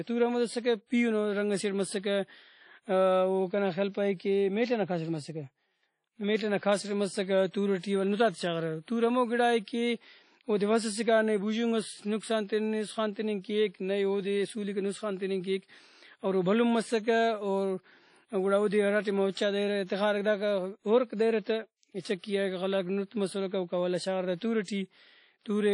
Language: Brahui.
تورو ہمود اسکہ پیہنو رنگ سے اٹ مسکہ او کنا خیال پائے کہ میل ئنا کھاس اٹ مسکہ میل ئنا کھاس اٹ مسکہ تورو ٹی نُتاتے شاغارہ ۔تورو ہمو گڑائے کہ اودے وس سے کا نہ بژونگ ئس نقصان تیک نسخان تننگ کیک نئے اودے سُولک ئس نسخان تننگ کیک اور او بھلن مسکہ اور گڑا اودے ہرا ٹائما اُچا دریرہ تخارہ داکا ہورک دریرہ تہ چکی آ ایکا غلہ غاک نُت مسرکہ اوکا ولا شاغارہ تا تورہ ٹی تورہ ئے